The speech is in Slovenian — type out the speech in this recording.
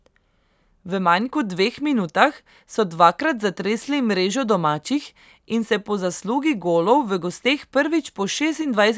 V manj kot dveh minutah so dvakrat zatresli mrežo domačih in se po zaslugi golov v gosteh prvič po šestindvajsetih